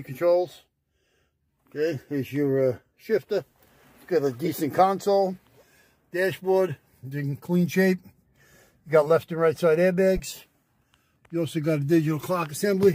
controls. Okay, here's your uh, shifter. It's got a decent console, dashboard, in clean shape. You got left and right side airbags. You also got a digital clock assembly.